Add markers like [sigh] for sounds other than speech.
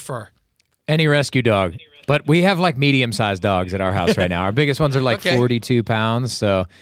prefer? Any rescue dog. But we have like medium sized dogs at our house right now. Our [laughs] biggest ones are like okay. 42 pounds. So,